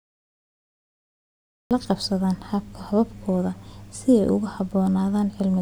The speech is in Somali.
hab-nololeedyada la qabsadaan hababkooda si ay ugu habboonaadaan cimilo